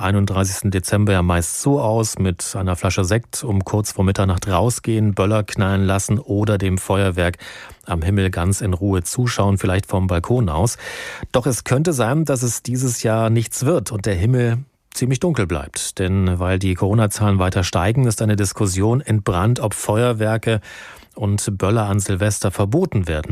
31. Dezember ja meist so aus, mit einer Flasche Sekt um kurz vor Mitternacht rausgehen, Böller knallen lassen oder dem Feuerwerk am Himmel ganz in Ruhe zuschauen, vielleicht vom Balkon aus. Doch es könnte sein, dass es dieses Jahr nichts wird und der Himmel ziemlich dunkel bleibt. Denn weil die Corona-Zahlen weiter steigen, ist eine Diskussion entbrannt, ob Feuerwerke und Böller an Silvester verboten werden.